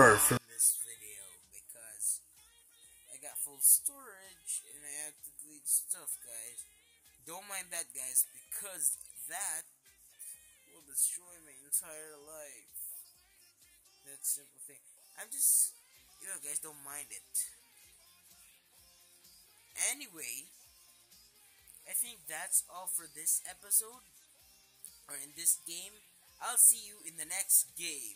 from this video because I got full storage and I have to delete stuff guys. Don't mind that guys because that will destroy my entire life. That simple thing. I'm just you know guys don't mind it. Anyway, I think that's all for this episode or in this game. I'll see you in the next game.